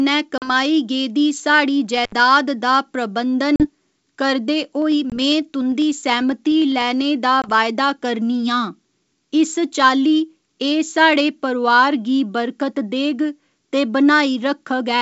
कमाई गेदी साढ़ी जैदाद दा प्रबंधन करदे होई में तुं'दी सैह्‌मती लैने दा वायदा करनी आं, इस चाल्ली एह् साढ़े परोआर गी बरकत देग ते बनाई रक्खग